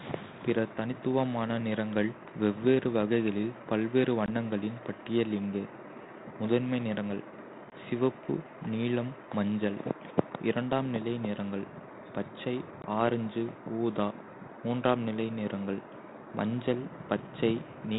பிற தனித்துவமான நிறங்கள் வெவ்வேறு வகைகளில் பல்வேறு வண்ணங்களின் பட்டியல் இங்கே. முதன்மை நிறங்கள். சிவப்பு. நீலம். மஞ்சள். இரண்டாம் நிலை நிறங்கள். பச்சை. ஆரஞ்சு. ஊதா. மூன்றாம் நிலை நிறங்கள். மஞ்சள்-பச்சை.